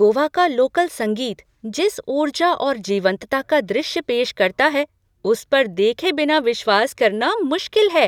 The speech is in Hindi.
गोवा का लोकल संगीत जिस ऊर्जा और जीवंतता का दृश्य पेश करता है उस पर देखे बिना विश्वास करना मुश्किल है।